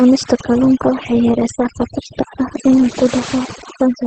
Cunista kalluunka waxay yaraynaysaa khatarta ah inuu ku dhaco kansarka.